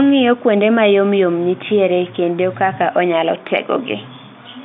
Ong'iyo kuonde mayomyom nitiere kendo kaka onyalo tego gi